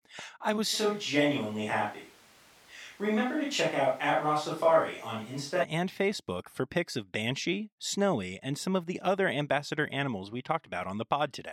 I was so genuinely happy. Remember to check out at Rossafari on Insta and Facebook for pics of Banshee, Snowy, and some of the other ambassador animals we talked about on the pod today.